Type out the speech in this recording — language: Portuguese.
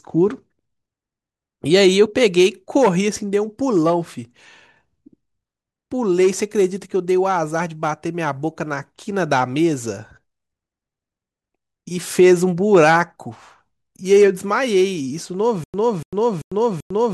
escuro. E aí eu peguei, corri assim, dei um pulão, fi. Pulei, você acredita que eu dei o azar de bater minha boca na quina da mesa e fez um buraco? E aí eu desmaiei, isso novinho.